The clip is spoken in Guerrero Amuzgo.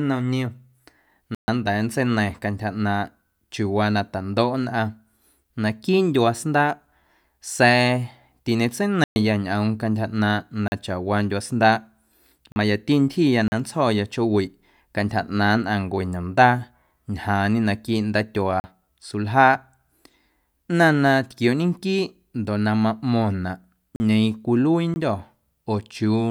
nnom niom nnda̱a̱ nntseina̱ⁿya cantyja ꞌnaaⁿꞌ chiuuwaa na tandoꞌ naquiiꞌ ndyuaa sndaaꞌ sa̱a̱ tiñecatseina̱ⁿya ñꞌoom cantyja ꞌnaaⁿꞌ chawaa ndyuaa sndaaꞌ mayati ntyjiya na nntsjo̱ya chjoowiꞌ cantyja ꞌnaaⁿ nnꞌaⁿncue ñomndaa ñjaañe naquiiꞌ ndaatyuaa suljaaꞌ ꞌnaⁿ na tquioñenquiiꞌ ndoꞌ na maꞌmo̱ⁿnaꞌ ꞌñeeⁿ cwiluiindyô̱ oo chiuu